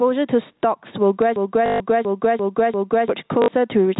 exposure to stocks will gradually approach closer to